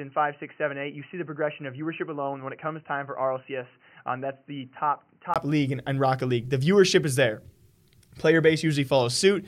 five, six, seven, eight, you see the progression of viewership alone. When it comes time for RLCS, um, that's the top top league in, in Rocket League. The viewership is there player base usually follows suit.